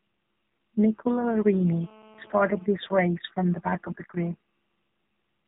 Nicola Larini started this race from the back of the grid.